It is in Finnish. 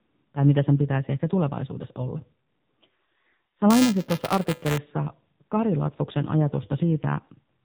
tai mitä sen pitäisi ehkä tulevaisuudessa olla. Sä lainasit tuossa artikkelissa Kari Latvuksen ajatusta siitä,